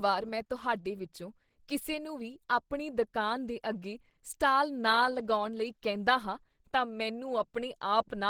ਵਾਰ ਮੈਂ ਤੁਹਾਡੇ ਵਿੱਚੋਂ ਕਿਸੇ ਨੂੰ ਵੀ ਆਪਣੀ ਦੁਕਾਨ ਦੇ ਅੱਗੇ ਸਟਾਲ ਨਾ ਲਗਾਉਣ ਲਈ ਕਹਿੰਦਾ ਹਾਂ, ਤਾਂ ਮੈਨੂੰ ਆਪਣੇ ਆਪ ਨਾਲ